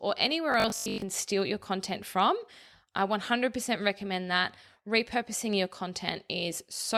or anywhere else you can steal your content from, I 100% recommend that. Repurposing your content is so